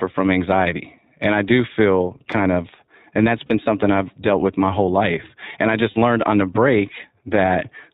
from anxiety and I do feel kind of, and that's been something I've dealt with my whole life. And I just learned on the break that